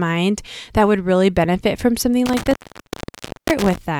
mind that would really benefit from something with